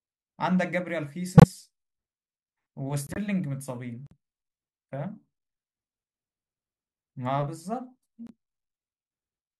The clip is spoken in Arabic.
عندك جابريال خيسوس وستيرلينج متصابين فاهم ما بالظبط